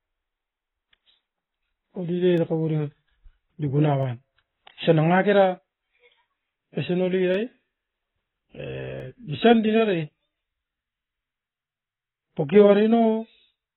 Oudide oraka bure ia mikuna uan, osa nanga kera osinodi ai? E bisande neri poki uari nao